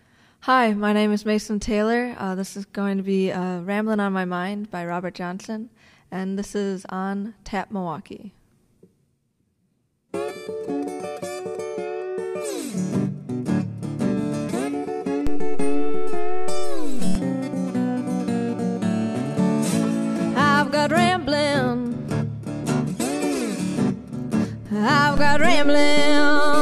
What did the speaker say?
Hi, my name is Macyn Taylor. Uh, this is going to be uh, Rambling on My Mind by Robert Johnson, and this is on Tap Milwaukee.